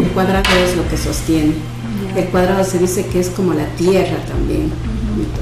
el cuadrado es lo que sostiene. El cuadrado se dice que es como la tierra también.